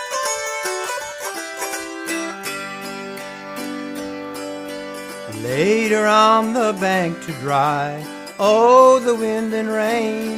Later on the bank to dry, oh, the wind and rain.